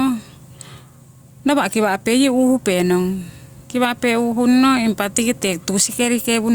nawa' kiwa'pe yii uuhupenong. Kiwa'pe uuhunno, impa tikite tuu sikeri kewunno